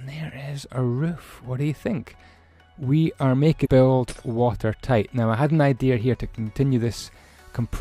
there is a roof. What do you think? We are making build watertight. Now, I had an idea here to continue this